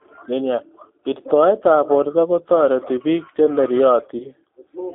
Birtoetab borto kotareti bik che neryotin